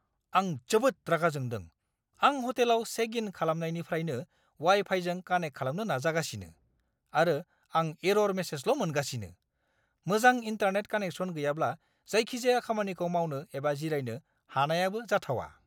आं जोबोद रागा जोंदों! आं हटेलाव चेक इन खालामनायनिफ्रायनो वाइ-फाइजों कानेक्ट खालामनो नाजागासिनो, आरो आं एरर मेसेजल' मोनगासिनो। मोजां इन्टारनेट कानेक्सन गैयाब्ला जायखिजाया खामानिखौ मावनो एबा जिरायनो हानायाबो जाथावा।